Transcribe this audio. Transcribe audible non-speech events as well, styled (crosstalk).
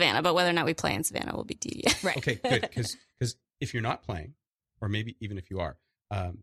Savannah, but whether or not we play in Savannah will be deviated. (laughs) Right. Okay, good. Because because if you're not playing, or maybe even if you are, um,